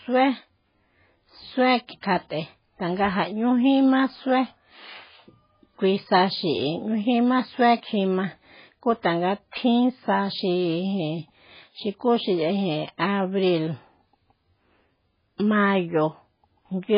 sué sué kjat’e tanga ja ‘ñujimá sué kui sa xi’i ‘nújima sue kjima kú tanga tjin sa xiijin ukú xi ijin abril mayo nguiajo